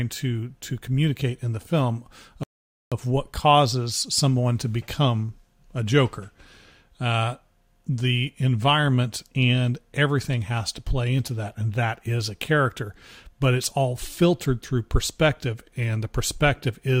to to communicate in the film of what causes someone to become a joker uh, the environment and everything has to play into that and that is a character but it's all filtered through perspective, and the perspective is